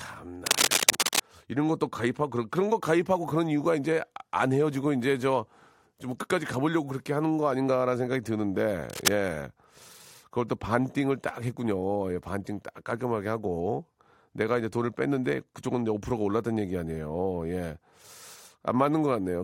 참나, 이거 정말. 이런 것도 가입하고 그런 그런 거 가입하고 그런 이유가 이제 안 헤어지고 이제 저좀 끝까지 가보려고 그렇게 하는 거 아닌가라는 생각이 드는데 예 그걸 또 반띵을 딱 했군요 예 반띵 딱 깔끔하게 하고 내가 이제 돈을 뺐는데 그쪽은 이제 5%가 올랐던 얘기 아니에요 예 안 맞는 것 같네요